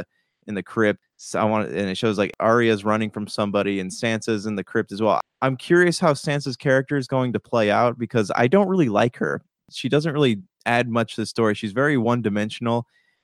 in the crypt. So I want and it shows like Arya's running from somebody and Sansa's in the crypt as well. I'm curious how Sansa's character is going to play out because I don't really like her. She doesn't really add much to the story. She's very one-dimensional.